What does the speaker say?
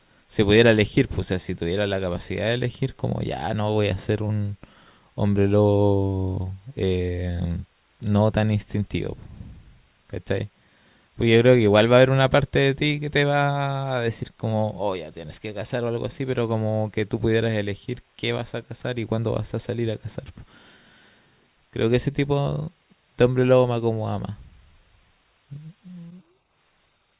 Si pudiera elegir, pues o sea, si tuviera la capacidad de elegir, como ya no voy a ser un hombre lobo eh, no tan instintivo, ¿cachai? Pues yo creo que igual va a haber una parte de ti que te va a decir como, oh, ya tienes que casar o algo así, pero como que tú pudieras elegir qué vas a casar y cuándo vas a salir a casar. Creo que ese tipo de hombre lobo me acomoda más.